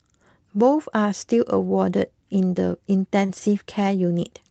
both are still awarded in the intensive care unit